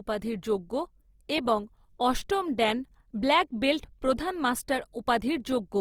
উপাধির যোগ্য এবং অষ্টম ড্যান ব্ল্যাক বেল্ট প্রধান মাস্টার উপাধির যোগ্য।